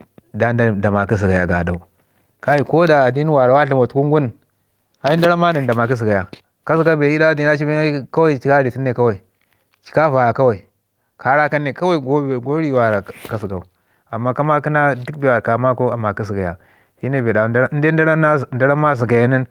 dun da maki zəgaya. Kai ko da adini mi wa dlamau tuku da ramma nən da maki zəgaya ka zəga bee i ɗa adina ci bin kawai ci ka ritunu ci ka vaya kawai, ka rakan ne kawa gobe yori wara ka zəgau. Kama kina duk bee nin a makau da maka zəgaya shi ne bee dawu da ramma, inde da ramma zəgaya nin